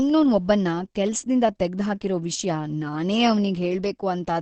ಟೀಮ್ನೋನ್‌ ಒಬ್ಬನ್ನ ಕೆಲ್ಸದಿಂದ ತೆಗ್ದ್‌ಹಾಕಿರೋ ವಿಷ್ಯ ನಾನೇ ಅವ್ನಿಗ್ ಹೇಳ್ಬೇಕು ಅಂತಾದಾಗ